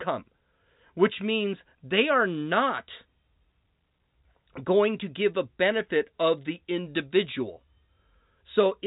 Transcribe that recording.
income, which means they are not going to give a benefit of the individual. So